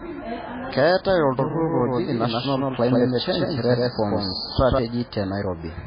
Keetae olturrurr oji National Climate Change Response Strategy Te Nairobi.